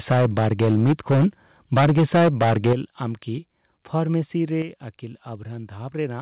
ᱵᱟᱨᱜᱮᱞ ᱢᱤᱛ ᱠᱷᱚᱱ ᱵᱟᱨᱜᱮᱥᱟᱭ ᱵᱟᱨᱜᱮᱞ ᱟᱢᱠᱤ ᱯᱷᱟᱨᱢᱮᱥᱤ ᱨᱮ ᱟᱹᱠᱤᱞ ᱟᱵᱷᱨᱟᱱ ᱫᱷᱟᱯ ᱨᱮᱱᱟᱜ